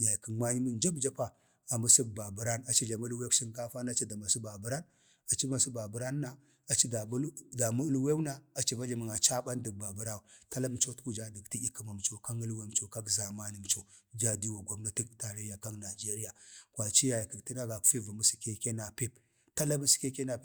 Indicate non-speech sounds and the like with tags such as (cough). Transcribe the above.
﻿yaikan manyəmən jap japa aməsək babaren. aməsəg (unintelligible) əlwek sənkafan aci da masa babəran aci damasa babəran na aci damə əlwewna aci va jləmən acaban dən babərau, tala əmcotku daa dən tədya kəmamco kan əlwek zamanəmco jaa diwa gomnatək taraiiya nigeria kwaci əncani təna gakfe va məsək keke napep tala məsa keke